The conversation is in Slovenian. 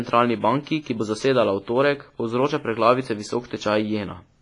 centralni banki, ki bo zasedala v torek, povzroča preglavice visok tečaj jena.